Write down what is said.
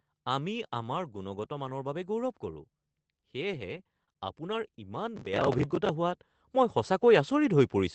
আমি আমাৰ গুণগত মানৰ বাবে গৌৰৱ কৰোঁ সেয়েহে আপোনাৰ ইমান বেয়া অভিজ্ঞতা হোৱাত মই সঁচাকৈ আচৰিত হৈ পৰিছো।